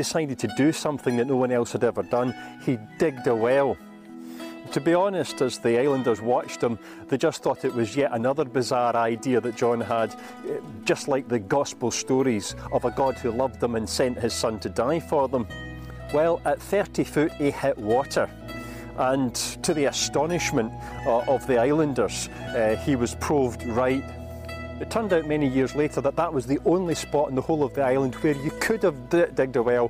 decided to do something that no one else had ever done. He digged a well to be honest, as the islanders watched him, they just thought it was yet another bizarre idea that John had, eh, just like the gospel stories of a God who loved them and sent his son to die for them. Well, at 30 foot, he hit water. And to the astonishment uh, of the islanders, uh, he was proved right. It turned out many years later that that was the only spot in the whole of the island where you could have digged a well